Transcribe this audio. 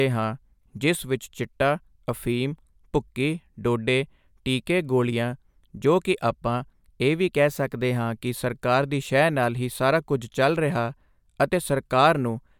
ਹਾਂ ਜਿਸ ਵਿੱਚ ਚਿੱਟਾ ਅਫ਼ੀਮ ਭੁੱਕੀ ਡੋਡੇ ਟੀਕੇ ਗੋਲ਼ੀਆਂ ਜੋ ਕਿ ਆਪਾਂ ਇਹ ਵੀ ਕਹਿ ਸਕਦੇ ਹਾਂ ਕਿ ਸਰਕਾਰ ਦੀ ਸ਼ੈਅ ਨਾਲ਼ ਹੀ ਸਾਰਾ ਕੁਛ ਚੱਲ ਰਿਹਾ ਅਤੇ ਸਰਕਾਰ ਨੂੰ